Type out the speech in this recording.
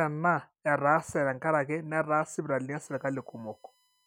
ena naa etaase tekaraki netaa sipitalini esirkali kumok